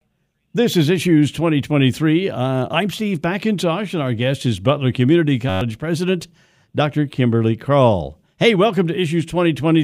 This is Issues 2023. Uh, I'm Steve McIntosh, and our guest is Butler Community College President, Dr. Kimberly Krull. Hey, welcome to Issues 2023.